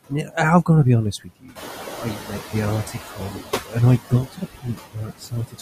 Now, I've got to be honest with you, I read the article and I got to the point where it started